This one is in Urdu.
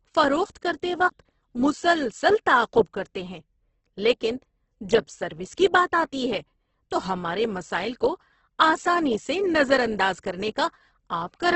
فروخت کرتے وقت مسلسل تعاقب کرتے ہیں لیکن جب سروس کی بات آتی ہے تو ہمارے مسائل کو آسانی سے نظر انداز کرنے کا آپ کا